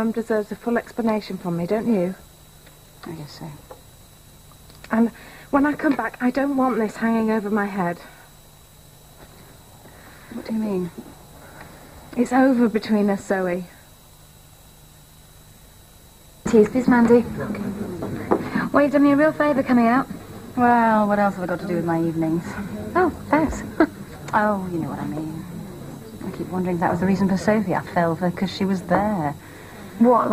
deserves a full explanation from me, don't you? I guess so. And when I come back, I don't want this hanging over my head. What do you mean? It's over between us, Zoe. Teas, please, Mandy. Okay. Well, you've done me a real favour coming out. Well, what else have I got to do with my evenings? Oh, thanks. oh, you know what I mean. I keep wondering if that was the reason for Sophie I fell for, because she was there. What,